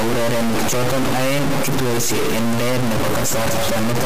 urereniik choton aeng kitwaysie en leet nebo kasarta niton